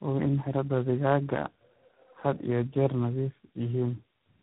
Hubi in xiradhaa digaaga had iyo jeer nadiif yihiin.